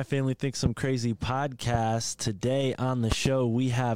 Family Thinks Some Crazy podcast. Today on the show, we have